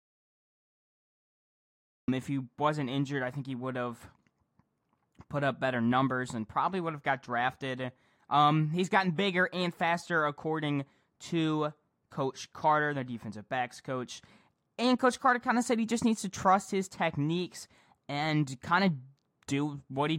if he wasn't injured, I think he would have put up better numbers and probably would have got drafted. Um, he's gotten bigger and faster, according to Coach Carter, their defensive backs coach. And Coach Carter kind of said he just needs to trust his techniques and kind of do what he